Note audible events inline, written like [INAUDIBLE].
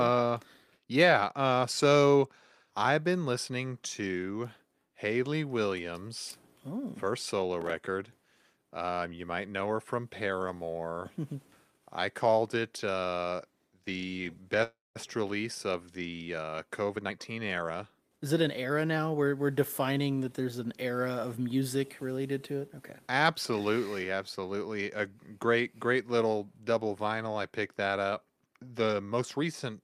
Uh, yeah. Uh, so I've been listening to Hayley Williams' oh. first solo record. Um, you might know her from Paramore. [LAUGHS] I called it uh, the best release of the uh, COVID nineteen era. Is it an era now? We're we're defining that there's an era of music related to it. Okay. Absolutely, absolutely. A great great little double vinyl. I picked that up. The most recent